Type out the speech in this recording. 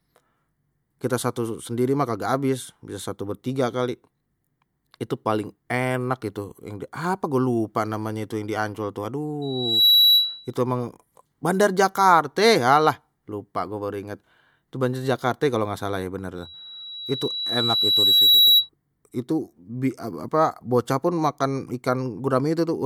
kita satu sendiri mah kagak abis, satu bertiga kali itu paling enak itu yang di apa gua lupa namanya itu yang di ancol aduh itu emang, bandar jakarte halah lupa gua baru inget tu bandar jakarte kalau nggak salah ya benar ya, itu enak itu di situ tuh, itu apa bocah pun makan ikan gurame itu tuh